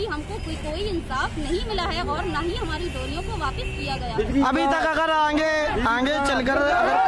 हमको कोई कोई इंसाफ नहीं मिला है और न ही हमारी डोरियों को वापस किया गया अभी तक अगर आगे आगे चलकर अगर